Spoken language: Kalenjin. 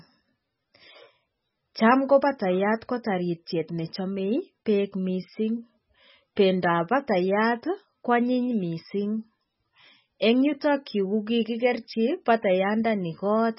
cham ko patayat ko tarityet nechome peek missing, pendap pataiyat ko anyin missing en yutok yuu ko kikikerchi patayat ndeni kot